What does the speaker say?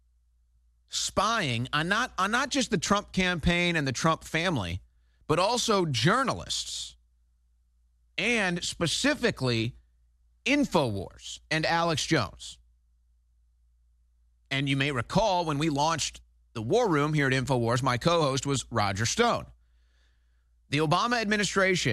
spying on not on not just the Trump campaign and the Trump family, but also journalists and specifically InfoWars and Alex Jones. And you may recall when we launched the war room here at InfoWars, my co host was Roger Stone. The Obama administration,